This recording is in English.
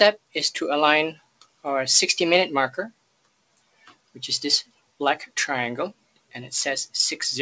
step is to align our 60 minute marker, which is this black triangle, and it says 60